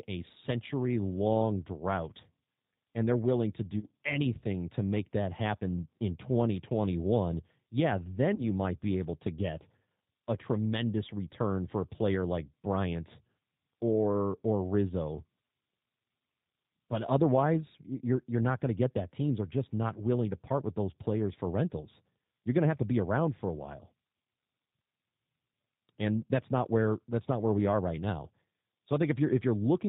a century long drought and they're willing to do anything to make that happen in 2021, yeah, then you might be able to get a tremendous return for a player like Bryant or or Rizzo. But otherwise, you're you're not going to get that. Teams are just not willing to part with those players for rentals. You're going to have to be around for a while. And that's not where that's not where we are right now. So I think if you're if you're looking